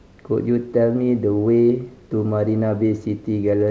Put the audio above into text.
could you tell me the way to Marina Bay City Gallery